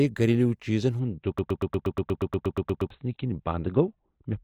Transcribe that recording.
گھریلو چیزن ہُند دُکان آسنہٕ کِنۍ بنٛد گوٚو مےٚ